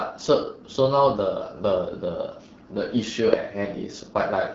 but so so now the the the the issue at hand is white lies